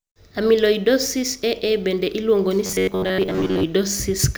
Amyloidosis AA bende iluongo ni Secondary amyloidosis